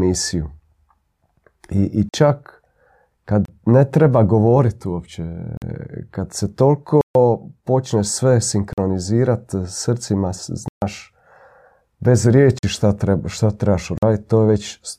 misiju i, i čak kad ne treba govoriti uopće, kad se toliko počne sve sinkronizirati srcima, znaš bez riječi šta, treba, šta trebaš uraditi, to je već